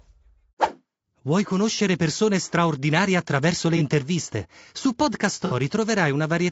Vuoi conoscere persone straordinarie attraverso le interviste? Su Podcast Podcastory troverai una varietà